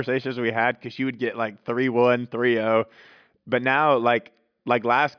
conversations we had because you would get like 3-1, 3-0. But now, like like last